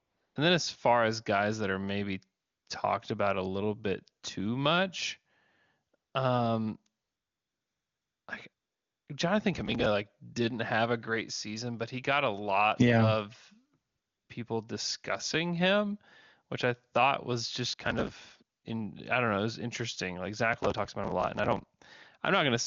and then as far as guys that are maybe talked about a little bit too much, um, like. Jonathan Kuminga like didn't have a great season, but he got a lot yeah. of people discussing him, which I thought was just kind of in I don't know, it was interesting. Like Zach Lowe talks about him a lot, and I don't I'm not gonna